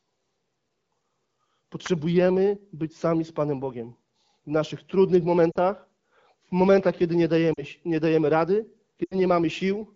Potrzebujemy być sami z Panem Bogiem. W naszych trudnych momentach, w momentach, kiedy nie dajemy, nie dajemy rady, kiedy nie mamy sił,